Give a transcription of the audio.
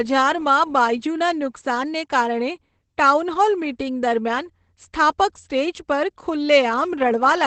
બજારમાં બાયજુના નુકસાનને કારણે ટાઉનહોલ મીટિંગ દરમિયાન સ્થાપક સ્ટેજ પર ખુલ્લેઆમ રડવા